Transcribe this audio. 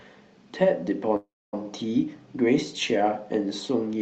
Ted De Ponti Grace Chia and Tsung